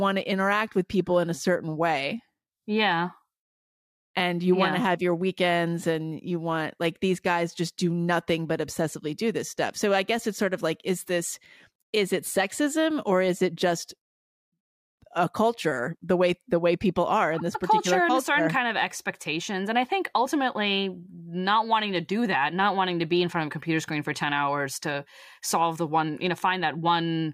want to interact with people in a certain way. Yeah. And you yeah. want to have your weekends and you want, like, these guys just do nothing but obsessively do this stuff. So I guess it's sort of like, is this, is it sexism or is it just a culture the way the way people are in this particular culture, culture. And certain kind of expectations and i think ultimately not wanting to do that not wanting to be in front of a computer screen for 10 hours to solve the one you know find that one